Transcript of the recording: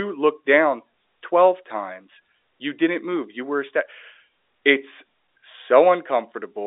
looked down 12 times. You didn't move. You were a step. It's so uncomfortable.